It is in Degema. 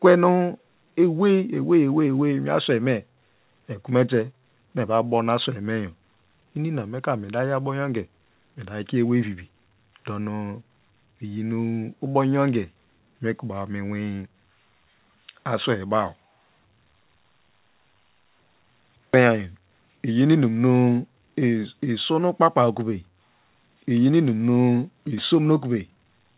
ekwenu ewey ewey ewey inwi aswayme ekmete no evo bon aswey meyo inina meka mid yaw ubo nyonge mikie ewey vivi do nu iyinu ubongonge meku baw mi aswey baw iyi nu inumu usu nu kpakpa okiwey iyin inumu isom okurvay